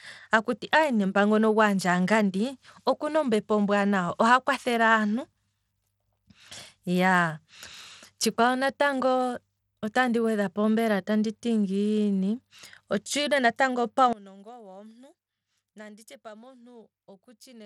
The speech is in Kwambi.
takuti ntumba ngono gwaandja ngandi, okuna ombepo ombwaanawa oha kwathele aantu, iyaa, tshikwawo natango, otandi gwedhako mbela anditi ngiini, otshili natango pawunongo womuntu, nanditye pamwe omuntu okutshi